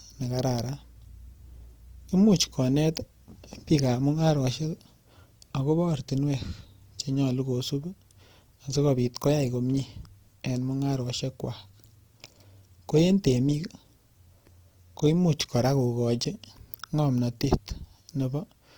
ne kararan. Imuch konet biikab mung'arosiek agobo ortinwek che nyolu kosib asikobit koyai komie en mung'arosiekwak. Ko en temik ko imuch kora kogochi ng'omnatet nebo